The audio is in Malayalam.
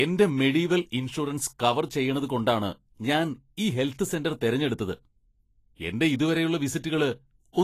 എന്റെ മെഡിവെൽ ഇൻഷുറൻസ് കവർ ചെയ്യേണ്ടത്കൊണ്ടാണ് ഞാൻ ഈ ഹെൽത്ത് സെന്റർ തിരഞ്ഞെടുത്തത്. എന്റെ ഇതുവരെയുള്ള വിസിറ്റുകള്